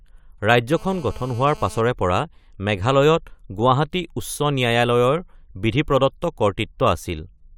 ৰাজ্যখন গঠন হোৱাৰ পাছৰে পৰা মেঘালয়ত গুৱাহাটী উচ্চ ন্যায়ালয়ৰ বিধিপ্ৰদত্ত কৰ্তৃত্ব আছিল।